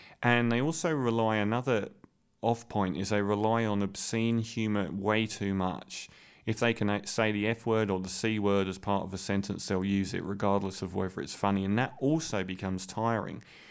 And they also rely, another off point is they rely on obscene humour way too much. If they can say the F word or the C word as part of a sentence, they'll use it regardless of whether it's funny. And that also becomes tiring.